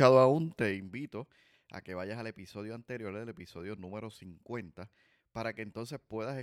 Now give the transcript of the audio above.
aún, te invito a que vayas al episodio anterior, del episodio número 50, para que entonces puedas